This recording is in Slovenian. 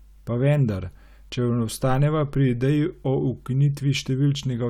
Pa vendar, če ostaneva pri ideji o ukinitvi številčnega